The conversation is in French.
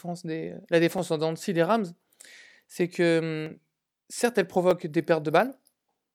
des la défense en Dancy des Rams, c'est que mm, certes elle provoque des pertes de balles,